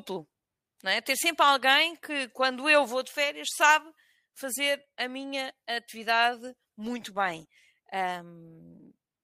duplo, não é? Ter sempre alguém que, quando eu vou de férias, sabe fazer a minha atividade muito bem. Um,